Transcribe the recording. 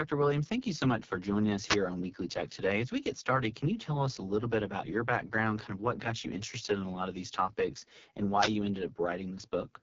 Dr. Williams, thank you so much for joining us here on Weekly Tech today. As we get started, can you tell us a little bit about your background, kind of what got you interested in a lot of these topics, and why you ended up writing this book?